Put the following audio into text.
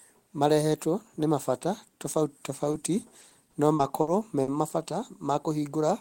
marehetwo nĩ mabata tofauti tofauti, no makorwo memabata ma kũhingũra